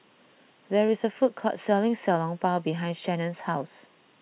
there is a food court selling Xiao Long Bao behind Shannen's house